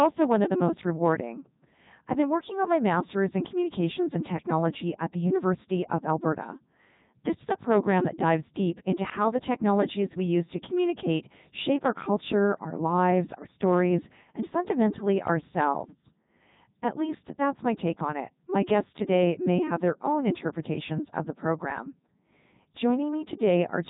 also one of the most rewarding. I've been working on my master's in communications and technology at the University of Alberta. This is a program that dives deep into how the technologies we use to communicate shape our culture, our lives, our stories, and fundamentally ourselves. At least that's my take on it. My guests today may have their own interpretations of the program. Joining me today are